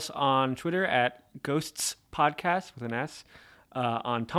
us on Twitter at Ghosts Podcast with an S, uh, on